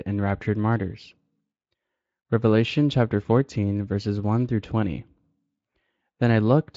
and Raptured Martyrs. Revelation chapter 14, verses 1 through 20. Then I looked,